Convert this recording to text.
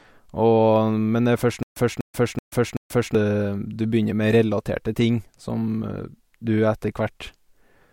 og Men det er først du begynner med relaterte ting som du etterhvert